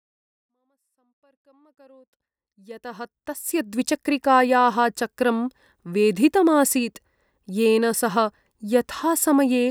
मम सम्पर्कम् अकरोत्, यतः तस्य द्विचक्रिकायाः चक्रं वेधितम् आसीत्, येन सः यथासमये